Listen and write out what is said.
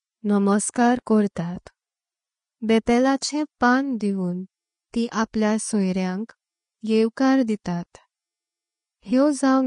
नमस्कार। कोर्तात बेतलाचें पान्न दिवून ती आपल्या सोयीरांक येवकार। कितात हेओ जाउन